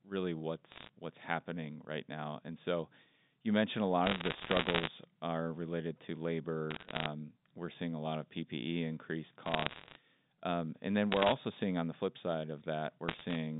really what's what's happening right now, and so you mentioned a lot of the struggles are related to labor. Um, we're seeing a lot of PPE increased cost, um, and then we're also seeing on the flip side of that, we're seeing